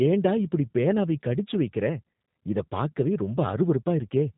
ஏண்டா இப்படி பேனாவை கடிச்சு வைக்கிற இத பாக்கவே ரொம்ப அருவருப்பா இருக்கே.